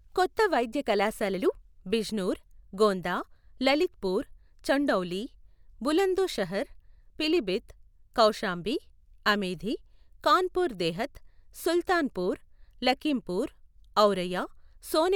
కొత్త వైద్య కళాశాలలు Bijnor, Gonda, Lalitpur, Chandauli, Bulandshahr, Pilibhit, Kaushambi, Amethi, Kanpur Dehat, Sultanpur, Lakhimpur, Auraiya,